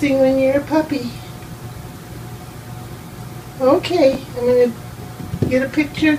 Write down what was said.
when you're a puppy. Okay, I'm going to get a picture of